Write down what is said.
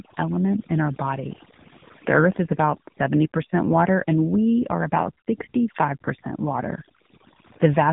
element in our body. The earth is about 70% water and we are about 65% water. The vast